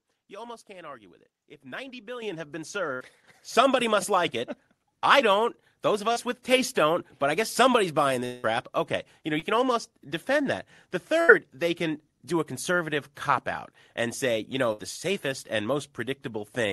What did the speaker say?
You almost can't argue with it. If 90 billion have been served, somebody must like it. I don't. Those of us with taste don't, but I guess somebody's buying this crap. Okay. You know, you can almost defend that. The third, they can do a conservative cop out and say, you know, the safest and most predictable thing